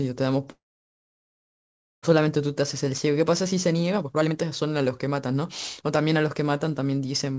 yo, te damos solamente tú te haces el ciego? ¿Qué pasa si se niega? Pues probablemente son a los que matan, ¿no? O también a los que matan también dicen